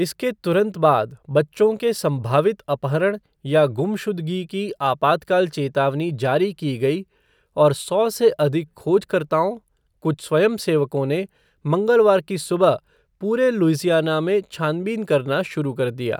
इसके तुरंत बाद बच्चों के सम्भावित अपहरण या गुमशुदगी की आपातकाल चेतावनी जारी की गई, और सौ से अधिक खोजकर्ताओं, कुछ स्वयंसेवकों, ने मंगलवार की सुबह पूरे लुइसियाना में छानबीन करना शुरू कर दिया।